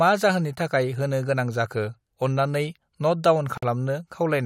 मा जाहोननि थाखाय होनो गोनां जाखो अन्नानै नट डावन खालामनो खावलायनाय